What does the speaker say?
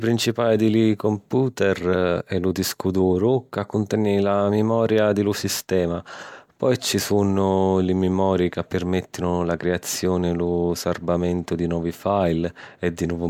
principali di li computer è lu discu duru, ca cunteni la mimoria di lu sistema, poi ci sunnu li mimori ca pirmèttinu la criazioni e lu sarbamentu di novi file e di novu